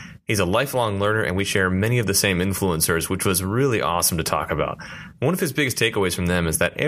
He's a lifelong learner, and we share many of the same influencers, which was really awesome to talk about. One of his biggest takeaways from them is that